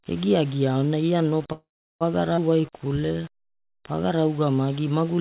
Egiagia aonai ia no pagara alu waikule, pagara ugamagi maguli